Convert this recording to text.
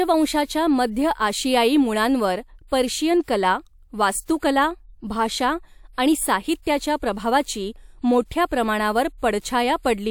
राजवंशाच्या मध्य आशियाई मुळांवर पर्शियन कला, वास्तुकला, भाषा आणि साहित्याच्या प्रभावाची मोठ्या प्रमाणावर पडछाया पडली